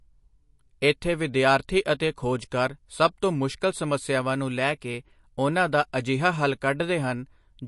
ਇਥੇ ਵਿਦਿਆਰਥੀ ਅਤੇ ਖੋਜਕਾਰ ਸਭ ਤੋਂ ਮੁਸ਼ਕਿਲ ਸਮੱਸਿਆਵਾਂ ਨੂੰ ਲੈ ਕੇ ਉਨ੍ਹਾਂ ਦਾ ਅਜਿਹਾ ਹੱਲ ਕਢਦੇ ਹਨ